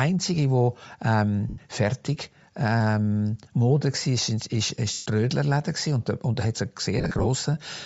Einzige, was ähm, fertig ähm, Mode war, ist, ist, ist Trödlerläden gewesen. und, und da hat einen sehr grossen